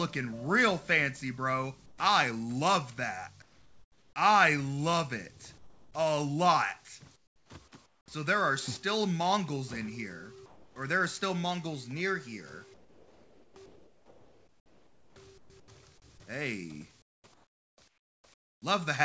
looking real fancy, bro. I love that. I love it. A lot. So there are still Mongols in here. Or there are still Mongols near here. Hey. Love the